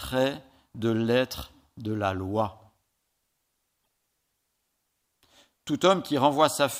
trait de l'être de la loi. Tout homme qui renvoie sa